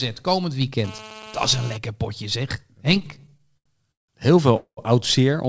komend weekend. Dat is een lekker potje, zeg. Henk? Heel veel oud zeer